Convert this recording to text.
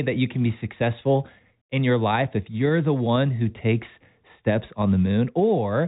that you can be successful in your life if you're the one who takes steps on the moon? Or